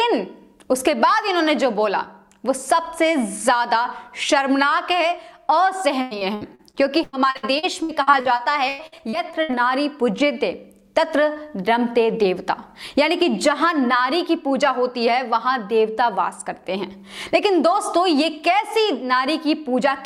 लेकिन उसके बाद इन्होंने जो बोला वो सबसे ज़्यादा शर्मनाक है असहनीय है क्योंकि हमारे देश में कहा जाता है यत्र नारी पूज्य तत्र रमते देवता यानी कि जहां नारी की पूजा होती है वहां देवता वास करते हैं लेकिन दोस्तों ये कैसी नारी की पूजा